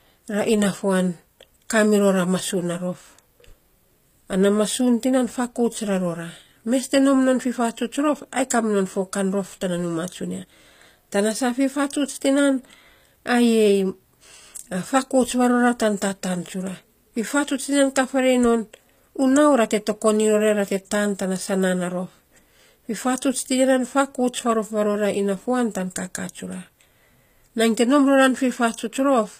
ra inafuan kamiror a masuun na rof, ana masuun tiya nan fakauts varora. Mes te nom non fifatsuts rof ai kaminon fokan rof tan nuuma tsunia. Tana saa fifatsuts tinan ayei fakauts varora tan tataan tsura. Fifatsuts tinan kat faarei non u nau ra te tokon in ror ya ra te taan tana sanaan na rof. Fifatsuts tinan fakaut farof varora inafuan tan kakaa tsura. Nainy te nom roran fifatsuts rof.